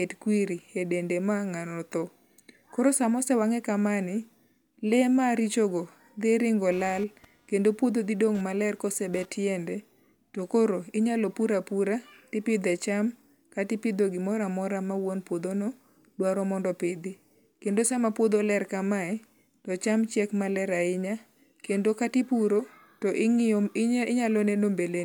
kwiri e dende ma ng'ano tho. Koro samosewang'e kama ni, le maricho go dhi ringo lal. Kendo puodho dhi dong' maler kosebet yiende. To koro inyalo pur apura ipidhe cham katipidho gimoro amora ma wuon puodho no dwaro mondo pidhi. Kendo sama puodho ler kamae, to cham chiek maler ahinya kendo kati puro to ing'iyo inyalo neno mbeleni.